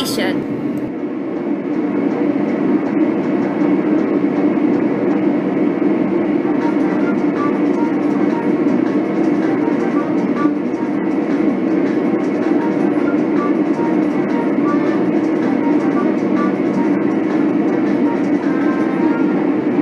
vacation!